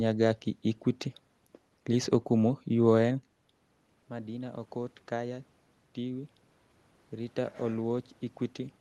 Nyagaki (Equity), Liz Okumu (UON), Medina Okot (KAYA Tiwi), Ritah Oluoch (Equity),